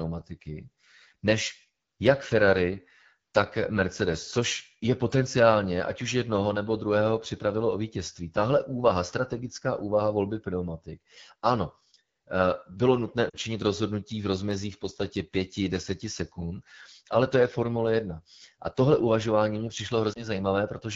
pneumatiky, než jak Ferrari tak Mercedes, což je potenciálně, ať už jednoho nebo druhého, připravilo o vítězství. Tahle úvaha, strategická úvaha volby pneumatik, ano, eh, bylo nutné učinit rozhodnutí v rozmezí v podstatě 5-10 sekund, ale to je Formule 1. A tohle uvažování mě přišlo hrozně zajímavé, protože